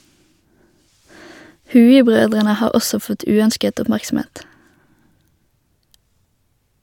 Hui-brødrene har også fått uønsket oppmerksomhet.